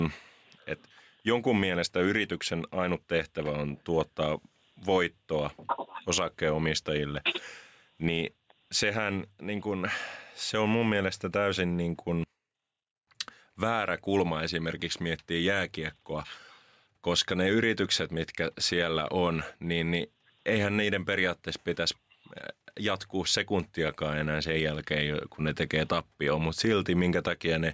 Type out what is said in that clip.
että jonkun mielestä yrityksen ainut tehtävä on tuottaa voittoa osakkeenomistajille, niin sehän niin kuin, se on mun mielestä täysin niin kuin väärä kulma esimerkiksi miettiä jääkiekkoa, koska ne yritykset, mitkä siellä on, niin, niin eihän niiden periaatteessa pitäisi eh, jatkuu sekuntiakaan enää sen jälkeen, kun ne tekee tappioon, mutta silti minkä takia ne